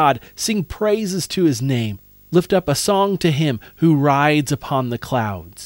God. Sing praises to his name. Lift up a song to him who rides upon the clouds.